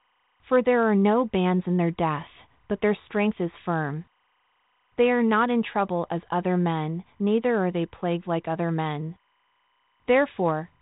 For there are no bands in their death, but their strength is firm. They are not in trouble as other men, neither are they plagued like other men. Therefore,